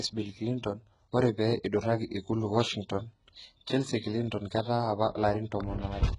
Bill Clinton ore pee iduraki ikulu Washingtone, Chelsea Clinton ketaa apa larin tomon are.